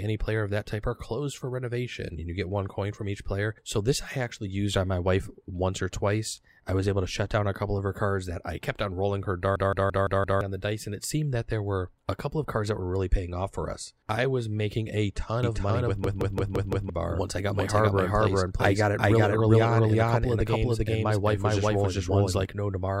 any player of that type are closed for renovation. And you get one coin from each player. So this I actually used on my wife once or twice. I was able to shut down a couple of her cards that I kept on rolling her darn. on the dice, and it seemed that there were a couple of cards that were really paying off for us. I was making a ton of money with my Once I got my harbor in place, I got it really early on in a couple of the games, and my wife was just rolling ones like no tomorrow.